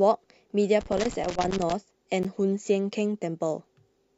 Walk Mediapolis at one North and Hoon Sian Keng Temple